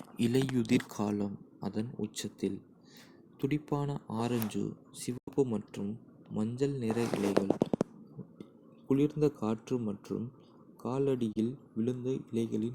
இலையுதிர் காலம் அதன் உச்சத்தில் - துடிப்பான ஆரஞ்சு, சிவப்பு மற்றும் மஞ்சள் நிற இலைகள், குளிர்ந்த காற்று மற்றும் காலடியில் விழுந்த இலைகளின்